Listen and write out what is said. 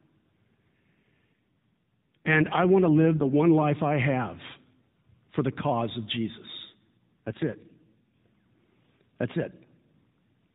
And I want to live the one life I have for the cause of Jesus. That's it. That's it.